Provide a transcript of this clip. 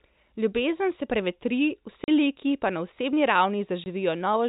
Ljubezen se prevetri, vsi liki pa na osebni ravni zaživijo novo